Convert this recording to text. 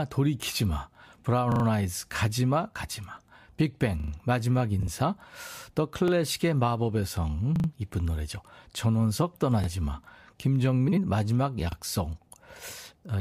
돌이키지 마, 브라운 아이즈 가지마 가지마. 빅뱅 마지막 인사 더 클래식의 마법의 성 이쁜 노래죠 전원석 떠나지마 김정민 마지막 약속 어,